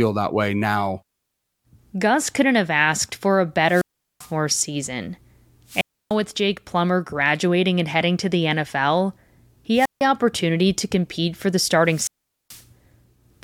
feel that way now. Gus couldn't have asked for a better season. with Jake Plummer graduating and heading to the NFL, he opportunity to compete for the starting